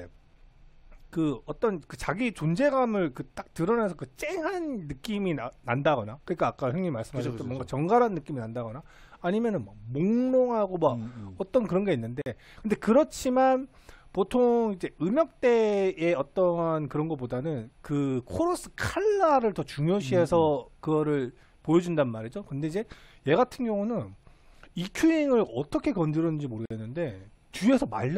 그 어떤 그 자기 존재감을 그 딱 드러내서 그 쨍한 느낌이 나, 난다거나 그러니까 아까 형님 말씀하셨던 그쵸, 그쵸, 뭔가 정갈한 느낌이 난다거나 아니면은 뭐 몽롱하고 막 뭐 음, 음, 어떤 그런 게 있는데 근데 그렇지만 보통 이제 음역대의 어떤 그런 것보다는그 코러스 칼라를 더 중요시해서 음, 음. 그거를 보여준단 말이죠. 근데 이제 얘 같은 경우는 EQ잉을 어떻게 건드렸는지 모르겠는데 뒤에서 말려요.